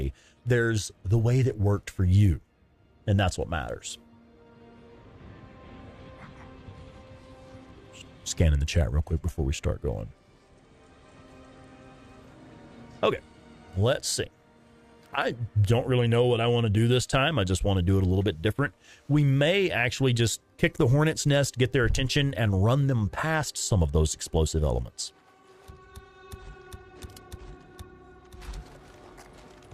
There's the way that worked for you, and that's what matters. Scanning the chat real quick before we start going. Okay, let's see. I don't really know what I want to do this time. I just want to do it a little bit different. We may actually just kick the hornet's nest, get their attention, and run them past some of those explosive elements.